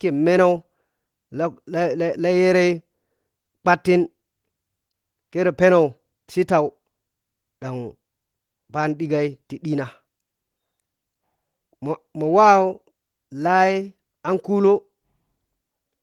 meno la-la-layɛrɛ ɓatin kɛrɛ pɛno sitau phan ɗighai ɗina mama wa lai ankulo